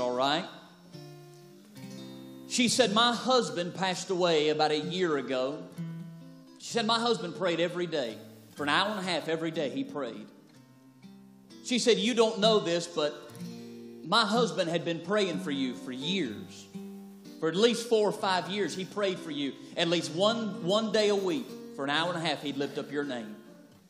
All right. She said, My husband passed away about a year ago. She said, My husband prayed every day. For an hour and a half every day, he prayed. She said, You don't know this, but my husband had been praying for you for years. For at least four or five years, he prayed for you at least one, one day a week. For an hour and a half, he'd lift up your name.